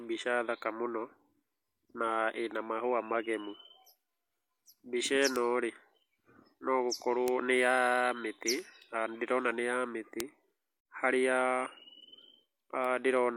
mbica thaka mũno na ĩna mahũa magemu. Mbica ĩno rĩ, no gũkorwo nĩ ya mĩtĩ, na ndĩrona nĩ ya mĩtĩ. Harĩa aah ndĩrona